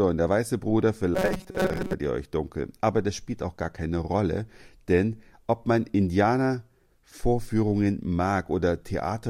und der weiße Bruder. Vielleicht erinnert ihr euch dunkel. Aber das spielt auch gar keine Rolle, denn ob man Indianer Vorführungen mag oder Theaterstücke